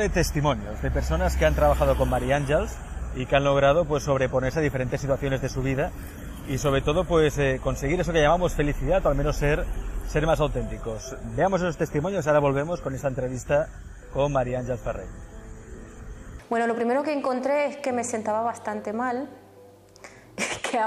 de testimonios, de personas que han trabajado con María Ángels y que han logrado pues sobreponerse a diferentes situaciones de su vida y sobre todo pues eh, conseguir eso que llamamos felicidad o al menos ser, ser más auténticos. Veamos esos testimonios, ahora volvemos con esta entrevista con María Ángel Bueno, lo primero que encontré es que me sentaba bastante mal, que